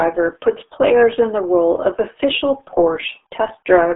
Driver puts players in the role of official Porsche test